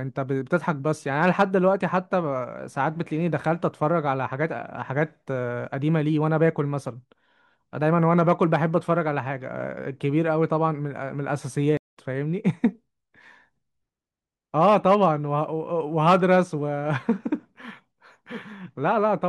انت ب- بتضحك بس يعني انا لحد دلوقتي حتى ب- ساعات بتلاقيني دخلت اتفرج على حاجات حاجات آه، قديمة لي وانا باكل مثلا دايما وانا باكل بحب اتفرج على حاجة آه، كبير قوي طبعا من, من الاساسيات فاهمني اه طبعا وه- و- وهدرس و لا لا